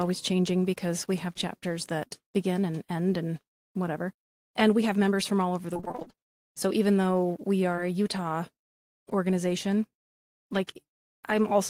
always changing because we have chapters that begin and end and whatever. And we have members from all over the world. So even though we are a Utah organization, like I'm also